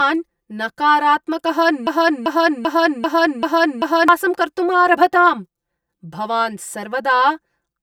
नकारात्मकः न विश्वासं कर्तुम् आरभताम्। भवान् सर्वदा